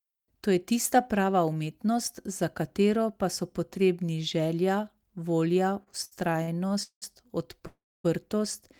To je tista prava umetnost, za katero pa so potrebni želja, volja, vztrajnost, odprtost,